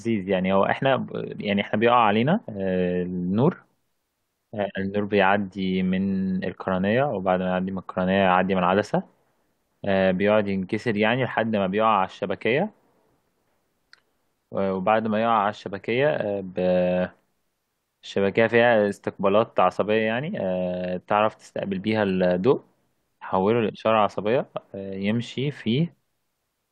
لذيذ يعني هو احنا ب- يعني احنا بيقع علينا آه، النور آه، النور بيعدي من القرنية وبعد ما يعدي من القرنية يعدي من العدسة آه، بيقعد ينكسر يعني لحد ما بيقع على الشبكية آه، وبعد ما يقع على الشبكية آه، ب- الشبكية فيها استقبالات عصبية يعني آه، تعرف تستقبل بيها الضوء تحوله لإشارة عصبية آه، يمشي فيه